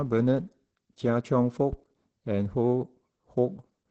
Bernard Chia Cheong Fook and Ho Hong